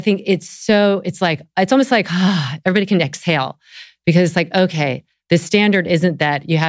think it's so it's like it's almost like ah, everybody can exhale because it's like okay, the standard isn't that you have